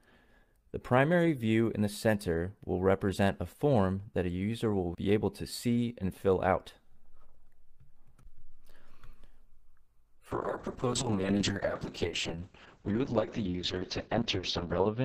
The primary view in the center will represent a form that a user will be able to see and fill out. For our Proposal Manager application, we would like the user to enter some relevant